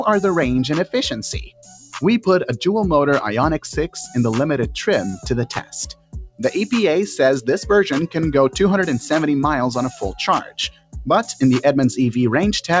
are the range and efficiency? We put a dual motor Ioniq 6 in the limited trim to the test. The EPA says this version can go 270 miles on a full charge, but in the Edmunds EV range